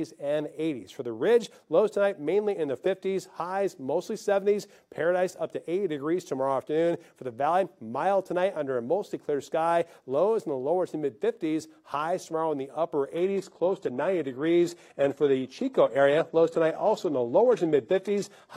and 80s. For the ridge, lows tonight tonight, mainly in the 50s, highs mostly 70s. Paradise up to 80 degrees tomorrow afternoon. For the valley, mild tonight under a mostly clear sky. Lows in the lower to mid 50s, highs tomorrow in the upper 80s, close to 90 degrees. And for the Chico area, lows tonight also in the lower to mid 50s,